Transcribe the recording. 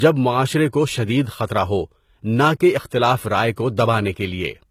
جب معاشرے کو شدید خطرہ ہو، نہ کہ اختلاف رائے کو دبانے کے لیے۔